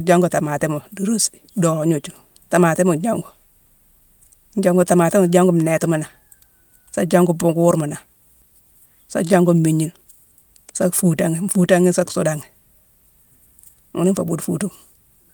jongu taamatéma-dirus-docka gnoju-taamatéma jongu. Jongu taamatéma, jongu nnéétima nangh, sa jongu buugu kurma nangh, sa jongu miigna, sa fuutaghi. Nfuutaghi, sa suudaghi, ghune nféé buude fuutu.